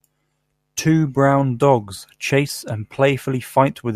Two brown dogs chase and playfully fight with